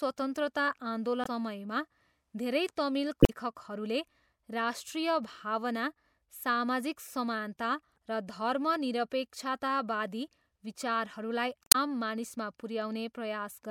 स्वतन्त्रता आन्दोलनको समयमा, धेरै तमिल लेखकहरूले राष्ट्रिय भावना, सामाजिक समानता, र धर्मनिरपेक्षतावादी विचारहरूलाई आम मानिसमा पुऱ्याउने प्रयास